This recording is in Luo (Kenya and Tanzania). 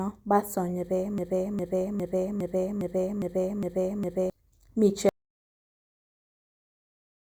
ba sonyre michele.